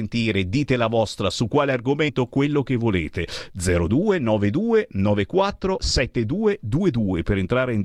sentire, dite la vostra su quale argomento, quello che volete. 0292 02 94 7222 per entrare in